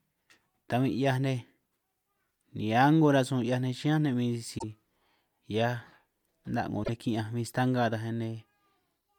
ta huin 'hiaj nej ni a'ngo rasun 'hiaj nej chiñánj ne' huin, sisi hiaj 'na' 'ngo nej ki'ñanj huin sta'nga taj nej, nej